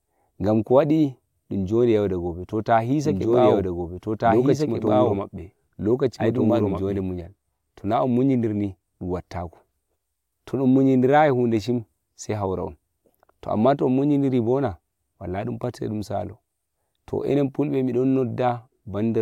ngam ko wadi dum njode yau da gobe to ta hisake bawo lokaci moton wuro mabbe ai don ma dum njode munyal to na on munyidir ni dum wattako to dum munyidirayi hunde shim sei haura on to amma to on munyidiri bo na wallahi dum pat sei dum salo to enen fulbe mi don nodda nbandirabe